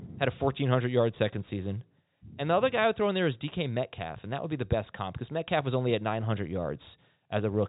had a 1,400 yard second season. And the other guy I would throw in there is DK Metcalf, and that would be the best comp because Metcalf was only at 900 yards as a rookie.